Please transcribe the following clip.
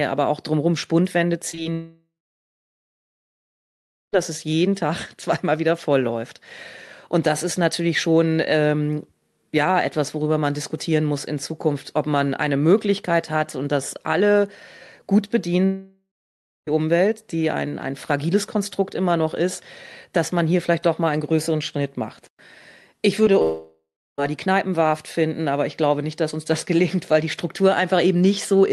ja aber auch drumherum Spundwände ziehen, dass es jeden Tag zweimal wieder voll läuft. Und das ist natürlich schon ähm, ja etwas, worüber man diskutieren muss in Zukunft, ob man eine Möglichkeit hat und dass alle gut bedient Umwelt, die ein, ein fragiles Konstrukt immer noch ist, dass man hier vielleicht doch mal einen größeren Schnitt macht. Ich würde mal die Kneipenwarft finden, aber ich glaube nicht, dass uns das gelingt, weil die Struktur einfach eben nicht so